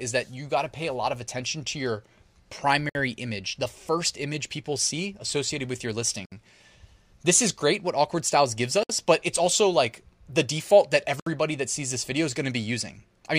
is that you got to pay a lot of attention to your primary image, the first image people see associated with your listing this is great what Awkward Styles gives us, but it's also like the default that everybody that sees this video is going to be using. I mean,